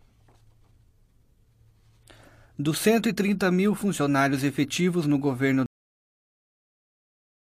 Dos 130 mil funcionários efetivos no governo